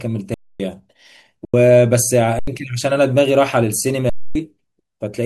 كملتهاش يعني وبس ع- يمكن عشان انا دماغي رايحه للسينما قوي فتلاقيني